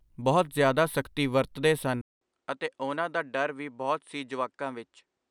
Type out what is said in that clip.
ਬਹੁਤ ਜਿਆਦਾ ਸਖਤੀ ਵਰਤਦੇ ਸਨ ਅਤੇ ਉਹਨਾਂ ਦਾ ਡਰ ਵੀ ਬਹੁਤ ਸੀ ਜਵਾਕਾਂ ਵਿੱਚ.